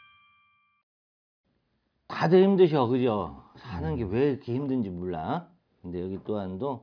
다들 힘드셔, 그죠? 사는 게 왜 이렇게 힘든지 몰라. 근데 여기 또한도